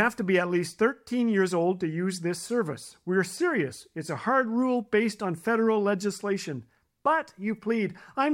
have to be at least 13 years old to use this service. We're serious. It's a hard rule based on federal legislation. But, you plead, I'm